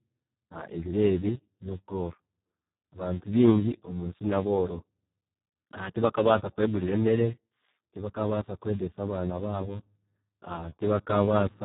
ebiro ebi nobwooro, abantu bingi omunsi nabooro, tibakabaasa kwegurira emere, tibakabaasa kwegyesa abaana baabo, tibakaabaasa